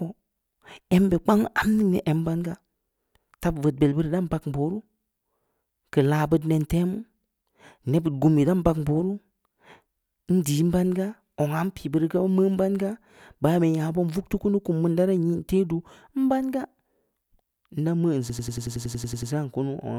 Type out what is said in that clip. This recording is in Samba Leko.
ko, em beh kpangnhu am ning neh em nban gaa, tab veud bel beud ii dan bagnm boo ruu, keu laa beud nen temu, neb beud gum ii dan bagnm boo ruu, ndii nban gaa, zong aah npii beu rii geu ndii nban gaa, zong ahh npii beu rii nmeu nban gaa, ban beh ya beun vug teu kunu, kum beun da ran nyin teh duu, nban ga, nda meun saan kunu, zong aah